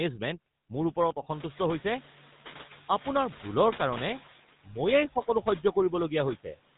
Management মোৰ ওপৰত অসন্তুষ্ট হৈছে? আপোনাৰ ভুলৰ কাৰণে ময়েই সকলো সহ্য কৰিবলগীয়া হৈছে (মেনেজাৰ)